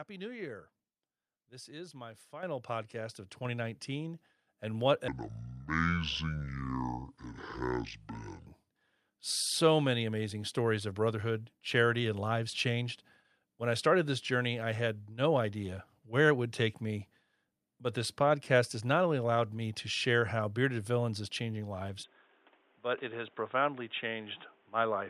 Happy New Year! This is my final podcast of 2019, and what an amazing year it has been. So many amazing stories of brotherhood, charity, and lives changed. When I started this journey, I had no idea where it would take me but this podcast has not only allowed me to share how Bearded Villains is changing lives, but it has profoundly changed my life as well. I'm a